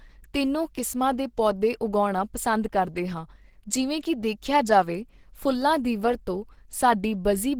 ਤਿੰਨੋਂ ਕਿਸਮਾਂ ਦੇ ਪੌਦੇ ਉਗਾਉਣਾ ਪਸੰਦ ਕਰਦੇ ਹਾਂ ਜਿਵੇਂ ਕਿ ਦੇਖਿਆ ਜਾਵੇ ਫੁੱਲਾਂ ਦੀ ਵਰਤੋਂ ਸਾਡੀ ਬਜ਼ੀ